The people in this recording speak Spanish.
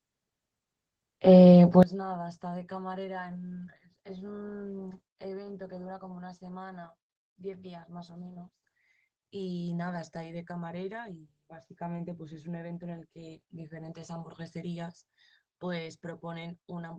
Eh, pues nada, está de camarera en... Es un evento que dura como una semana, diez días más o menos. Y nada, está ahí de camarera y básicamente pues es un evento en el que diferentes hamburgueserías pues proponen una